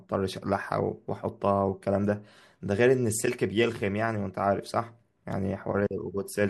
اضطرش اقلعها و- واحطها والكلام ده ده غير ان السلك بيلخم يعني وانت عارف صح يعني حوار وجود سلك